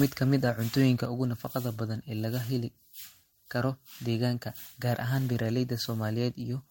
mid ka mid ah cuntooyinka ugu nafaqada badan ee laga heli karo deegaanka, gaar ahaan beeraleyda Soomaaliyeed iyo